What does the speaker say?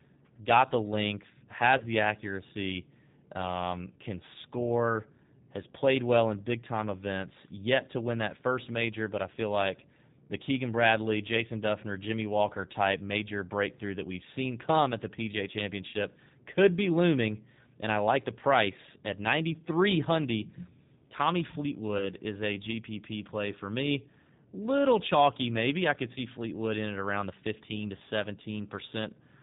got the length, has the accuracy, um, can score, has played well in big time events. Yet to win that first major, but I feel like the Keegan Bradley, Jason Dufner, Jimmy Walker type major breakthrough that we've seen come at the PGA Championship could be looming and I like the price at 93 Hundy. Tommy Fleetwood is a GPP play for me. Little chalky, maybe. I could see Fleetwood in at around the 15 to 17 percent